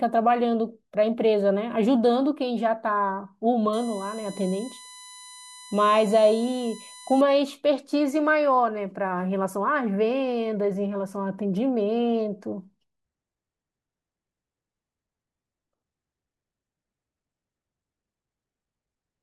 trabalhando para a empresa, né, ajudando quem já está humano lá, né, atendente, mas aí com uma expertise maior, né, para em relação às vendas, em relação ao atendimento.